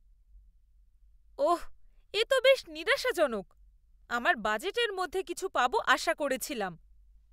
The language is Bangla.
ওঃ, এ তো বেশ নিরাশাজনক। আমার বাজেটের মধ্যে কিছু পাবো আশা করেছিলাম।